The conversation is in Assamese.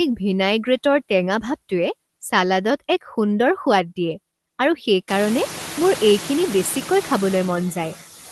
ভিনাইগ্ৰেটৰ টেঙা ভাৱটোৱে চালাডত এক সুন্দৰ সোৱাদ দিয়ে আৰু সেইকাৰণে মোৰ এইখিনি বেছিকৈ খাবলৈ মন যায়।